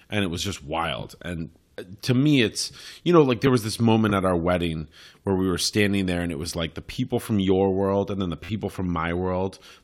and it was just wild and uh, to me it's you know like there was this moment at our wedding where we were standing there and it was like the people from your world and then the people from my world